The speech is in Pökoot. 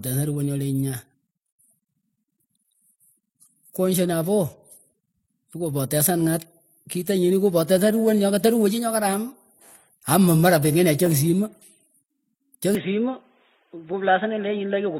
ruwon nyoleh nyinyah kwongshah napoh kikupotesan ngat kitah nyinih kikupotesan ruwon nyoh katah ruwoh chi nyohkaram amumarah pengine chagh simu chagh simu kuplashin nyinah